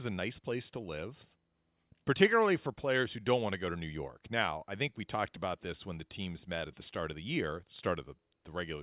a nice place to live particularly for players who don't want to go to New York. Now, I think we talked about this when the teams met at the start of the year, start of the, the regular